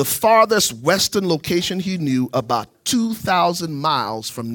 farthest western location he knew, about 2,000 miles from